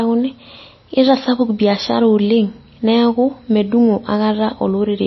nitasapuk biashara oleng', neeku medung'o akata olorere